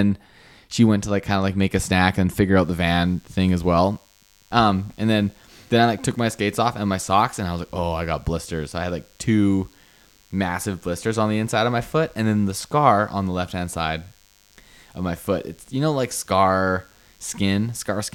then she went to like kind of like make a snack and figure out the van thing as well. Um, and then then I like took my skates off and my socks, and I was like, oh, I got blisters. So I had like two massive blisters on the inside of my foot, and then the scar on the left hand side of my foot. It's you know like scar Skin, Scar